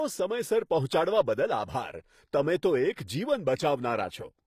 સમયસર પહોંચાડવા બદલ આભાર. તમે તો એક જીવન બચાવનારા છો.